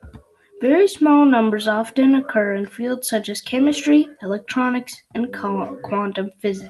Very small numbers often occur in fields such as chemistry, electronics and quantum